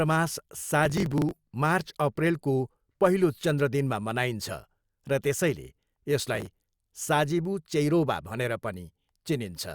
चन्द्रमास Sajibu March, अप्रेलको पहिलो चन्द्र दिनमा मनाइन्छ र त्यसैले यसलाई साजिबू चेइरोबा भनेर पनि चिनिन्छ।